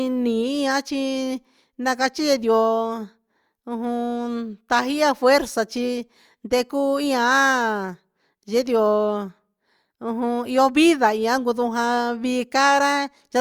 ni ian chi na cachi yee ndioo ujun tajia fuerza chi tecu ndia yedioo ujun iyo vida ihya gundu ja vii caa ra